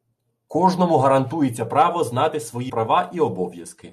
Кожному гарантується право знати свої права і обов'язки